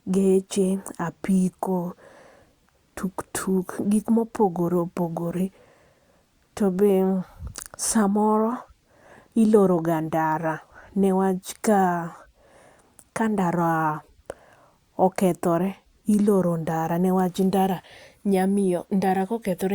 ,geche ,apiko ,tuktuk gik mopogore opogore ,to be samoro iloro ga ndara niwach ka ndara okethore iloro ndara niwach ndara kokethore